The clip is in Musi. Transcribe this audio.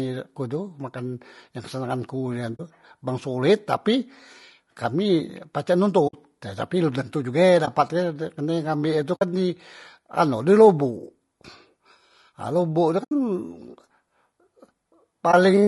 ku tu makan yang kesenangan ku nian tu, bang solet tapi kami pacak nontot he tapi lom tentu juge dapat tu kan, kerne ngambek e tu kan di anu di lobok, ha lobok tu paleng